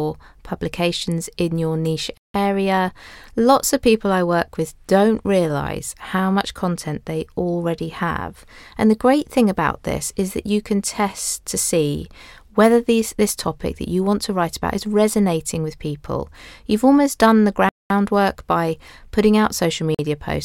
publications in your niche area? Lots of people I work with don't realize how much content they already have. And the great thing about this is that you can test to see whether these, this topic that you want to write about is resonating with people. You've almost done the groundwork by putting out social media posts